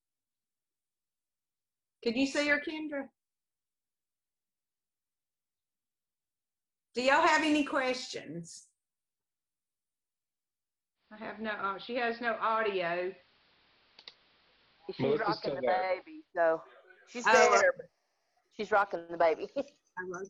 Can you see her, Kendra? Do y'all have any questions? I have no, oh, she has no audio. She's Melissa's rocking the there. baby, so she's oh, there. She's rocking the baby. okay.